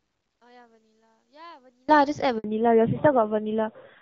oh ya vanilla ya vanilla just add vanilla your sister got vanilla